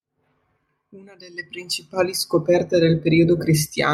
Una delle principali scoperte del periodo cristiano